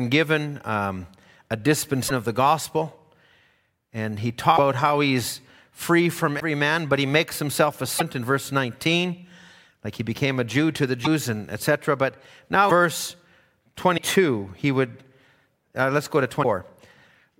given um, a dispensation of the gospel. And he talks about how he's free from every man, but he makes himself a servant in verse 19, like he became a Jew to the Jews, and etc. But now verse 22, he would, uh, let's go to 24